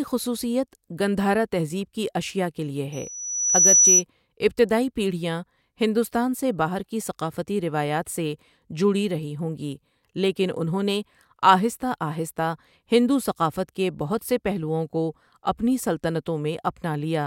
خصوصیت گندھارا تہذیب کی اشیا کے لیے ہے اگرچہ ابتدائی پیڑھیاں ہندوستان سے باہر کی ثقافتی روایات سے جڑی رہی ہوں گی، لیکن انہوں نے آہستہ آہستہ ہندو ثقافت کے بہت سے پہلوؤں کو اپنی سلطنتوں میں اپنا لیا۔